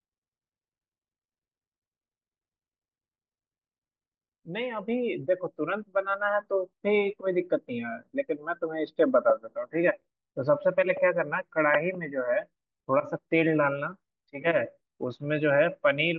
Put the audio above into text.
नहीं अभी देखो तुरंत बनाना है तो फिर कोई दिक्कत नहीं है लेकिन मैं तुम्हें स्टेप बता देता हूँ ठीक है तो सबसे पहले क्या करना कढ़ाई में जो है थोड़ा सा तेल डालना ठीक है उसमें जो है पनीर